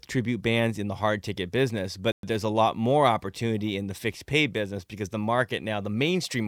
tribute bands in the hard ticket business, but there's a lot more opportunity in the fixed pay business because the market now, the mainstream